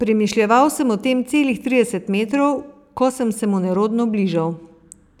Premišljeval sem o tem celih trideset metrov, ko sem se mu nerodno bližal.